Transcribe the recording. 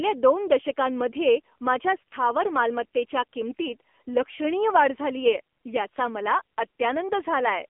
दोन दशकांमध्ये माझ्या स्थावर मालमत्तेच्या किंमतीत लक्षणीय वाढ झालीये याचा मला अत्यानंद झालाय.